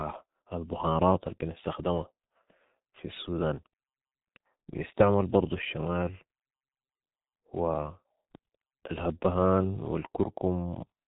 البهارات البنستخدمها في السودان بنستعمل برضو الشمار و الهبهان و الكركم